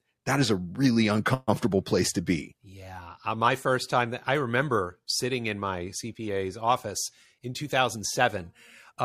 that is a really uncomfortable place to be. Yeah. Uh, my first time that I remember sitting in my CPA's office in 2007